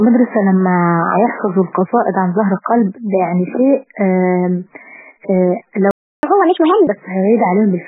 المدرسة لما بيحفظو القصائد عن ظهر قلب دا يعني شيء لو هو مش مهم فهو هيعود عليهم